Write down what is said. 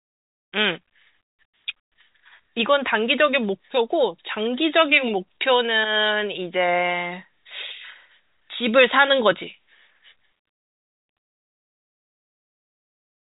응. 이건 단기적인 목표고, 장기적인 목표는 이제 집을 사는 거지.